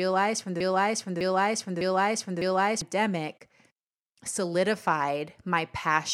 realized from the pandemic solidified my passion